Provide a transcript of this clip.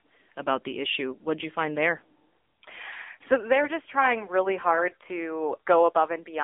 about the issue. What would you find there? So they're just trying really hard to go above and